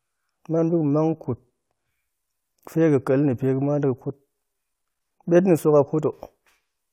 man dega̱ mang ƙut ga̱fe ga̱ ƙal depe muan dega̱ ƙut, ɓet na̱ sok a ƙuto